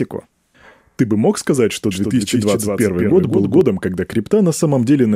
Ты бы мог сказать, что 2021 год был годом, когда крипта на самом деле